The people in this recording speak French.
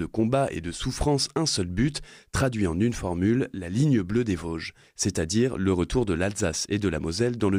de combat et de souffrance un seul but, traduit en une formule la ligne bleue des Vosges, c'est-à-dire le retour de l'Alsace et de la Moselle dans le